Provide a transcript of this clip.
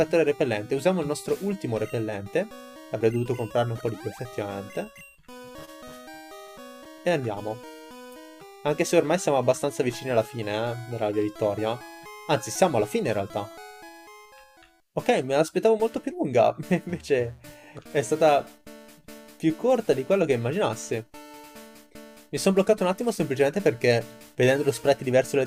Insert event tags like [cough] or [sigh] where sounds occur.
l'effetto del repellente, usiamo il nostro ultimo repellente. Avrei dovuto comprarne un po' di più effettivamente. E andiamo. Anche se ormai siamo abbastanza vicini alla fine eh, della via vittoria. Anzi, siamo alla fine in realtà. Ok, me l'aspettavo molto più lunga, [laughs] invece è stata più corta di quello che immaginassi. Mi sono bloccato un attimo semplicemente perché, vedendo lo spread diverso del